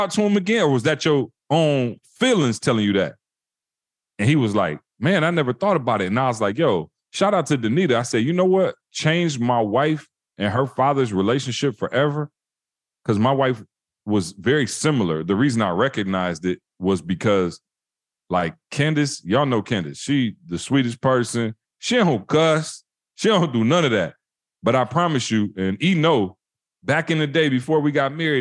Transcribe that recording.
out to him again? Or was that your own feelings telling you that? And he was like, man, I never thought about it. And I was like, yo, shout out to Danita. I said, you know what? Changed my wife and her father's relationship forever. Cause my wife was very similar. The reason I recognized it was because like Candace, y'all know Candace. She the sweetest person. She don't cuss. She don't do none of that. But I promise you, and E know, back in the day before we got married,